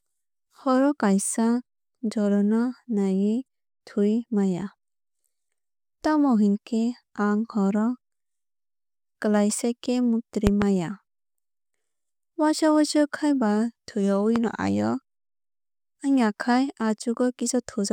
horo kaisa jorano naiui thwui maya tamo hinkhe ang horo klaisa khe mukturwui maya. Waisa wuisu khai ba thuiyaui no aiyo ongyakhai aichugo kisa